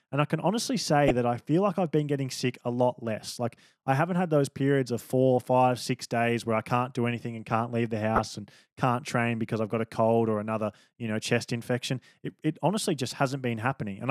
and I can honestly say that I feel like I've been getting sick a lot less. Like, I haven't had those periods of four, five, six days where I can't do anything and can't leave the house and can't train because I've got a cold or another, you know, chest infection. It, it honestly just hasn't been happening. And